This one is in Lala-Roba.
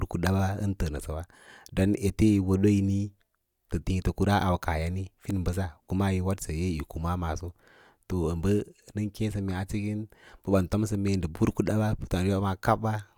kud ba don ete yo wodo yiniĩ tiĩ tə kura a aukaahyaní fin bəsa kuma yi wod saye kma masaso to bə nən kěěsə mee acikin mbə ban tomsə mee ndə hun kundawaɓa puutǎǎdiwa kaɓba